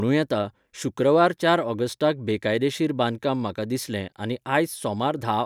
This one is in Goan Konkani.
येता, 'शुक्रवार चार ऑगस्टाक बेकायदेशीर बांदकाम म्हाका दिसलें आनी आयज सोमार धा